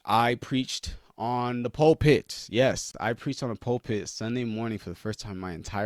I preached on the pulpit. Yes, I preached on the pulpit Sunday morning for the first time in my entire